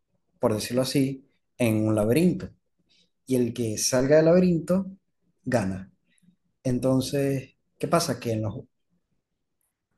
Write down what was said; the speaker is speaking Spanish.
por decirlo así, en un laberinto. Y el que salga del laberinto gana. Entonces, ¿qué pasa? Que en los...